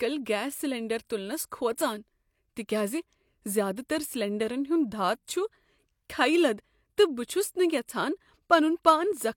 gas cylinder تلنس کھوژان تکیازِ زیادٕ تر سلینڈرن ہُند دھات چھ کھیہ لد تہٕ بہٕ چھس نہٕ یژھان پنن پان